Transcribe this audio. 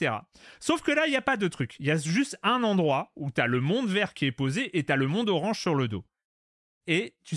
Sauf que là, il n'y a pas de truc. Il y a juste un endroit où tu as le monde vert qui est posé et tu as le monde orange sur le dos. Et tu